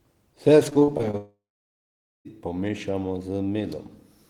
Vse skupaj v pomešamo z medom.